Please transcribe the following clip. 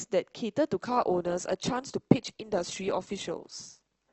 that cater to car owners a chance to pitch industry officials